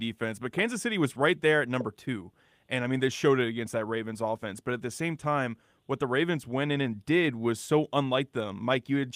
defense, but Kansas City was right there at number two. And I mean, they showed it against that Ravens offense. But at the same time, what the Ravens went in and did was so unlike them. Mike, you had